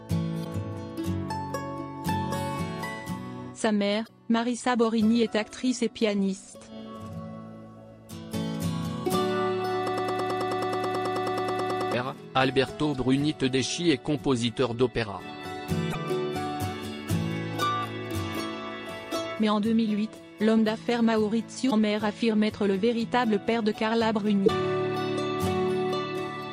Sa mère, Marissa Borini est actrice et pianiste. père, Alberto Bruni Tedeschi est compositeur d'opéra. Mais en 2008, l'homme d'affaires Maurizio Rammer affirme être le véritable père de Carla Bruni.